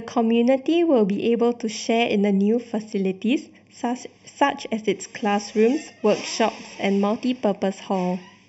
community will be able to share in the new facilities such such as its classrooms workshops and multipurpose hall